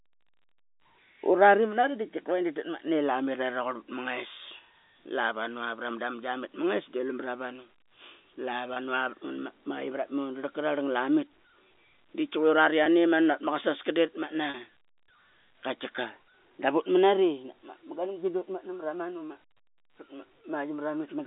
Urari mari di que da tatmatna lamira rauquarl pat ma nges lavanu pra ma damgia mit nges di lu mara vavanu pat mundarl qa rarlang di tkia que urari I animanu navat ma kasska di vatmatna. Daut manari navat ma Ganamgi di uratmatna maramanu ma pat maia ma